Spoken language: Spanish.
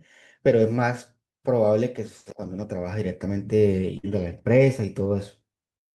pero es más probable que suceda cuando uno trabaja directamente yendo a la empresa y todo eso.